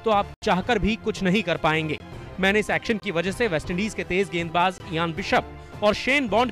तो आप चाहकर भी कुछ नहीं कर पाएंगे मैंने इस एक्शन की वजह से वेस्टइंडीज के तेज गेंदबाज इयान बिशप और शेन बॉन्ड